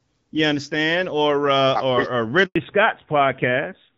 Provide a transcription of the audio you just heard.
You understand, or uh, or, or Ridley Scott's podcast.